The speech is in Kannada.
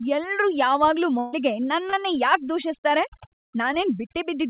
ಎಲ್ರೂ ಯಾವಾಗ್ಲೂ ಮೊದ್ಲಿಗೆ ನನ್ನನ್ನೇ ಯಾಕ್ ದೂಷಿಸ್ತಾರೆ? ನಾನೇನ್‌ ಬಿಟ್ಟಿ